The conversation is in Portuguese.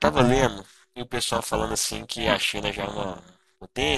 tava lendo e o pessoal falando assim que a China já é uma potência,